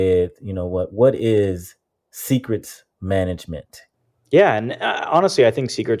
with, you know, what what is secrets management? Yeah, and uh, honestly, I think secrets